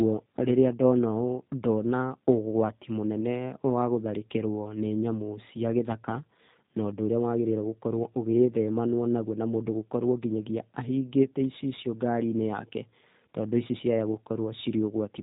rĩrĩa ndona ũũ ndona ũgwati mũnene wa gũtharĩkirwo nĩ nyamũ cia gĩthaka na ũndũ ũrĩa wagĩrairwo gũkorwo ũgĩthemanwo naguo, na mũndũ gũkorwo nginya ahingĩte icicio ngari-inĩ yake tondũ ici ciahota gũkorwo cirĩ ũgwati